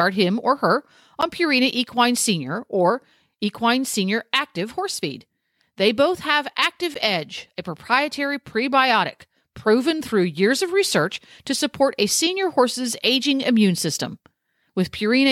him or her on Purina Equine Senior or Equine Senior Active Horse Feed. They both have ActivAge, a proprietary prebiotic proven through years of research to support a senior horse's aging immune system. With Purina